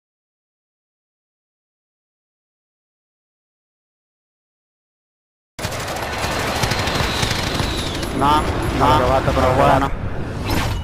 No, me lo robaste, pero bueno.